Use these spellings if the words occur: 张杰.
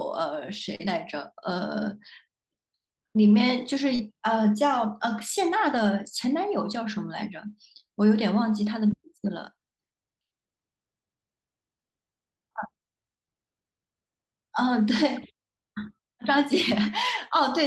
呃谁来着？呃，里面就是呃叫呃谢娜的前男友叫什么来着？我有点忘记他的名字了。嗯、对，张杰。哦，对，